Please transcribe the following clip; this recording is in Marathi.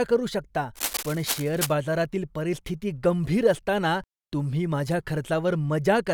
करू शकता, पण शेअर बाजारातील परिस्थिती गंभीर असताना तुम्ही माझ्या खर्चावर मजा